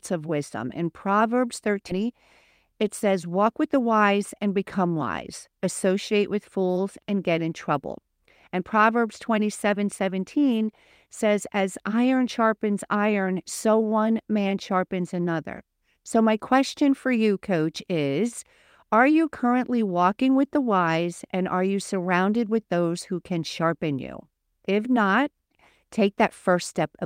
of wisdom. In Proverbs 13 20, it says, Walk with the wise and become wise, associate with fools and get in trouble. And Proverbs 27 17 says, As iron sharpens iron, so one man sharpens another. So, my question for you, coach, is Are you currently walking with the wise and are you surrounded with those who can sharpen you? If not, take that first step of